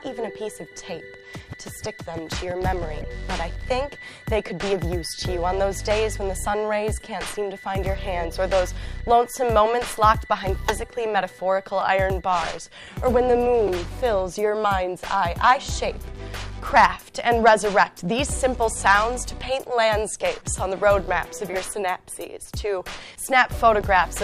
even a piece of tape to stick them to your memory, but I think they could be of use to you on those days when the sun rays can't seem to find your hands, or those lonesome moments locked behind physically metaphorical iron bars, or when the moon fills your mind's eye. I shape craft and resurrect these simple sounds to paint landscapes on the roadmaps of your synapses, to snap photographs